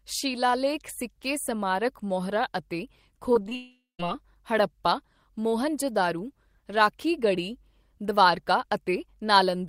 ਸ਼ਿਲਾਲੇਖ ਸਿੱਕੇ ਸਮਾਰਕ ਮੋਹਰਾਂ ਅਤੇ ਖੋਦੀਆਂ ਥਾਵਾਂ ਹੜੱਪਾ, ਮੋਹਨਜੋਂਦੜੋ, ਰਾਖੀਗੜ੍ਹੀ, ਦਵਾਰਕਾ ਅਤੇ ਨਾਲੰਦਾ।